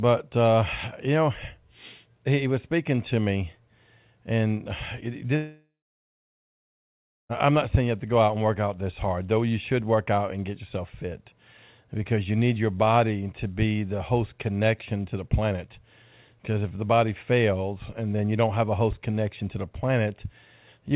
But uh, you know, he, he, was speaking to me, and it, this I'm not saying you have to go out and work out this hard, though you should work out and get yourself fit because you need your body to be the host connection to the planet. Because if the body fails and then you don't have a host connection to the planet, you're